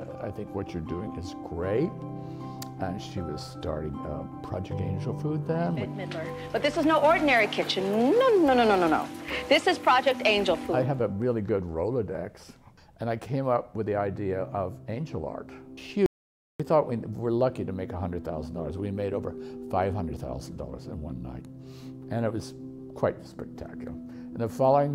I, I think what you're doing is great. And she was starting Project Angel Food then. Midler. But this is no ordinary kitchen. No, no, no, no, no, no. This is Project Angel Food. I have a really good Rolodex. And I came up with the idea of angel art. Huge thought we were lucky to make $100,000. We made over $500,000 in one night. And it was quite spectacular. And the following